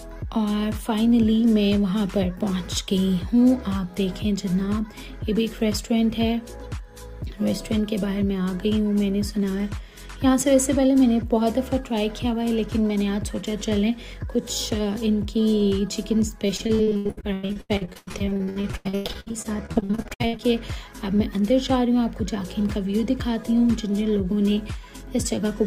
और फाइनली मैं वहाँ पर पहुँच गई हूँ आप देखें जनाब ये भी एक रेस्टोरेंट है रेस्टोरेंट के बाहर मैं आ गई हूँ मैंने सुना है यहाँ से वैसे पहले मैंने बहुत दफ़ा ट्राई किया हुआ है लेकिन मैंने आज सोचा चलें कुछ इनकी चिकन स्पेशल कढ़ाई ट्राई करते हैं वो मैंने ट्राई की साथ कबाब ट्राई किए अब मैं अंदर जा रही हूँ आपको जाके इनका व्यू दिखाती हूँ जिन जिन लोगों ने इस जगह को